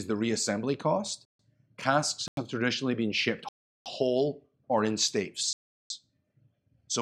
the reassembly cost, casks have traditionally been shipped whole or in staves. So